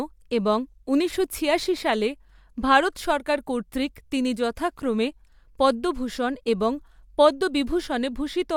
এবং উনিশশো ছিয়াশি সালে, ভারত সরকার কর্তৃক তিনি যথাক্রমে পদ্মভূষণ এবং পদ্মবিভূষণে ভূষিত